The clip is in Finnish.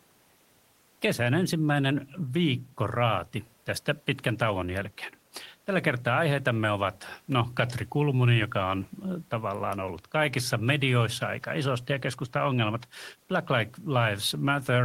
Kesän ensimmäinen viikkoraati tästä pitkän tauon jälkeen. Tällä kertaa aiheitamme ovat no, Katri Kulmuni, joka on tavallaan ollut kaikissa medioissa aika isosti ja keskustaa ongelmat Black Lives Matter